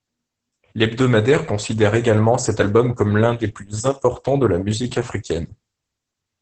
L'hebdomadaire considère également cet album comme l'un des plus importants de la musique africaine.